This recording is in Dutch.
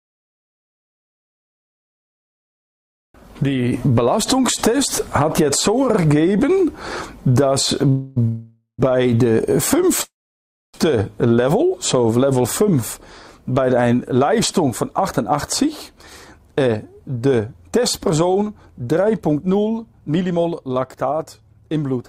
Die Belastungstest hat jetzt so ergeben, dass bei der vijfde Level, so Level 5, bij een Leistung van 88, eh, de Testpersoon 3,0 millimol Laktat im Blut